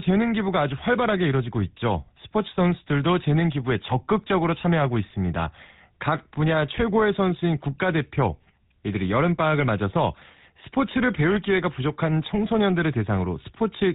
재능 기부가 아주 활발하게 이뤄지고 있죠. 스포츠 선수들도 재능 기부에 적극적으로 참여하고 있습니다. 각 분야 최고의 선수인 국가대표, 이들이 여름방학을 맞아서 스포츠를 배울 기회가 부족한 청소년들을 대상으로 스포츠